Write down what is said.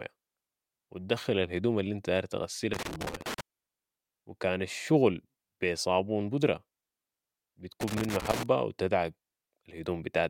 و تدخل الهدوم الانت داير تغسله في المويه وكان الشغل بي صابون بودره بتكب منه حبه و تدعك الهدم بتاعتك